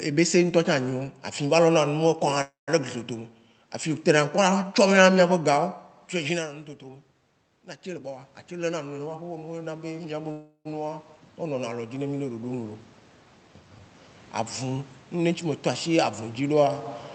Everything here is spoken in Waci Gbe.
ebese ŋtɔ tsã nyio afi va lɔna nu wɔ wo kɔ ɖo glitome. Afi tena kpɔna va tsɔ na mía ƒe gawo tsɔe zi na nu tro tro me. Ne atse le gbɔoa, atse le na nuwo eyɔna bena mía me nuwɔo a wo nɔna alɔ dzi na mí ɖe ɖoɖonu loo. Avũ wine ŋtsi me tɔ aʃí avũ dzi ɖoa,